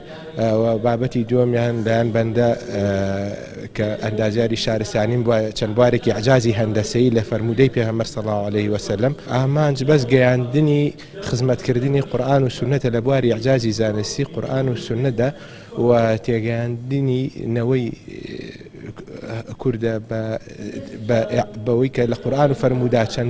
بابەتی دووەمیان دایان بەندە کە ئەندازیاری شارستانیم چەند بارێکی عجازی هەندەسەی لە فرەرمودەی پێهەمەەر سەڵاوەلەی وسلم ئامانج بەس گەیاندنی خزمەتکردنی قورآن و سنتە لە بواری عجازی زانستی قورآن و سنەدا و تێگەیاندنی نەوەی کووردە بەوەی کە لە قورآان و فەرمودا